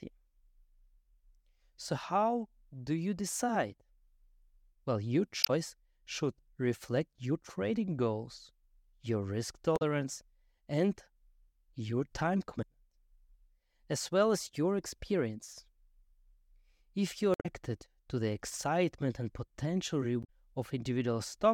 So, how do you decide? Well, your choice should reflect your trading goals, your risk tolerance, and your time commitment, as well as your experience. If you're attracted to the excitement and potential rewards of individual